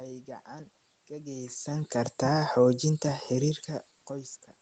gacan ka geysan kartaa xoojinta xiriirka qoyska.